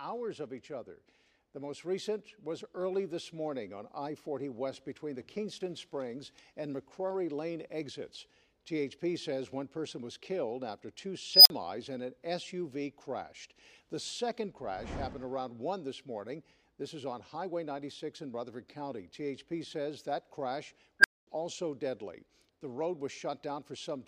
hours of each other. The most recent was early this morning on I-40 West between the Kingston Springs and McCrory Lane exits. THP says one person was killed after two semis and an SUV crashed. The second crash happened around 1 this morning. This is on Highway 96 in Rutherford County. THP says that crash also deadly. The road was shut down for some